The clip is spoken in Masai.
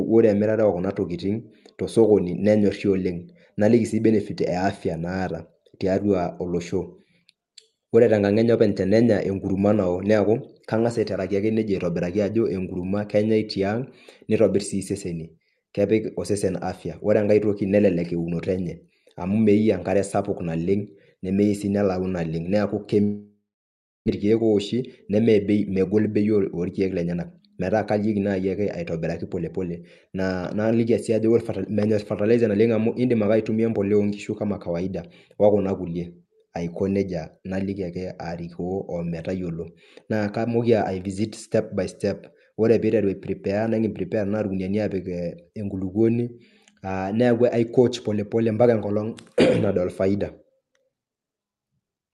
ore emirata ookuna tokiting' tosokoni nenyorri oleng' naliki sii cs[benefit]cs eafya naata tiatua olosho ore kenkang' enye tenenya enkurma nao, neeku kang'asa aiterai ake nejia aitobiraki ajo enkurma ake enyai tiang' nitobirr sii iseseni kepik osesen cs[afya]cs ore enkae toki nelelek eunoto enye amuu meyeu enkare sapuk naleng' nemeyeu sii nelau naleng' neeku cs[medium]cs irkiek ooshi nemedei megol bei orkiek lenyana metaa kaliki nai ake aitobiraki polepole naa naaliki sii ajo ore menyorr cs[fertilizer]cs naleng' iindim ake aitumia empolea oonkishu cs[kama kawaida]cs okuna kulie aiko nejia, naliki ake arikoo ometayolo naa kaamoki ai cs[visit step by step]cs ore piiteru ai cs[prepare]cs nikiprepea tenaa irkuniani tenaapik enkulukuoni aaa, neeku aikoch polepole ampaka enkolong' nadol faida.